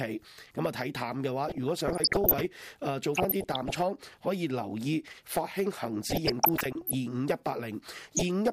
咁啊睇淡嘅話，如果想喺高位啊做翻啲淡倉，可以留意發興恒指認沽證2 5一八0二五一